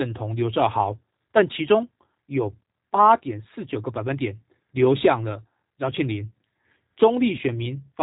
认同刘兆豪，但其中有。八点四九个百分点流向了饶庆林。中立选民方